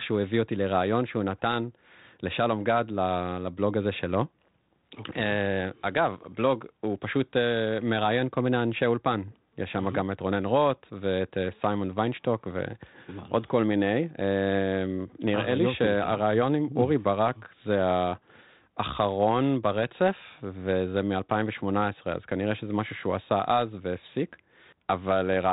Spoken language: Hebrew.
שהוא הביא אותי לרעיון שהוא נתן לשלום גד לבלוג הזה שלו. Okay. אוקיי. אה, אגב, בלוג הוא פשוט אה, מראיין כל מיני אנשי אולפן. יש שם גם את רונן רוט ואת אה, סיימון ויינשטוק ועוד כל מיני. אה, נראה אה, לי שהרעיון עם אורי ברק זה ה... אחרון ברצף, וזה מ-2018, אז כנראה שזה משהו שהוא עשה אז והפסיק, אבל אה,